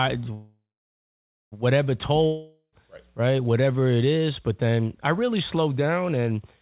buy whatever toll, right. right? Whatever it is. But then I really slowed down and